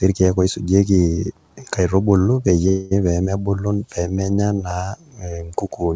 irkeek oisujieki nkaitubulu pee menya naa nkukuuni.